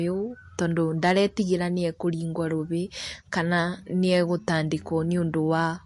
ũyũ tondũ ndaretigĩra niekũringwo rũbĩ kana nĩ egũtandĩkwo nĩ ũndũ wa